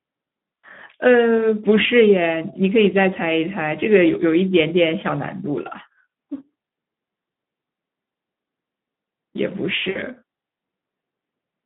呃，不是耶，你可以再猜一猜，这个有有一点点小难度了，也不是。